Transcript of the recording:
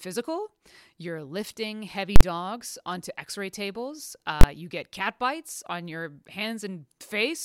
physical. You're lifting heavy dogs onto X-ray tables. Uh, you get cat bites on your hands and face